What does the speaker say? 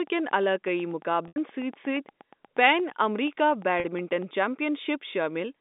کٮ۪ن علاقٲیی مقابٕلَن سۭتۍ سۭتۍ پین امریکہِ بیڈمنٹن چیمپئن شپ شٲمِل